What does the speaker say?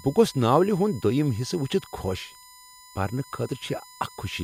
گوٚوس ناولِہ ہُند دویم حصہٕ وچھتھ خوش۔ پرنہٕ خٲطرٕ چھ یہ اکھ خوشی۔